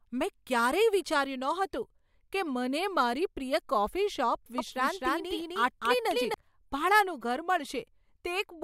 મેં ક્યારેય વિચાર્યું નહોતું કે મને મારી પ્રિય કોફી શોપ વિશ્રાંતિની આટલી નજીક ભાડાનું ઘર મળશે. તે એક